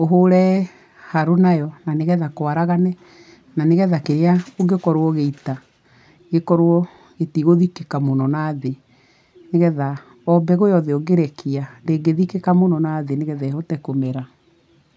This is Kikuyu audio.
ũhũre harũ na yo na nĩgetha kwaragane na nĩgetha kĩrĩa ũngĩkorwo ũgĩita gĩkorwo gĩtigũthikĩka mũno na thĩ, nĩgetha o mbegũ yothe ũngĩrekia ndĩngĩthikĩka mũno na thĩ nĩgetha ĩhote kũmera.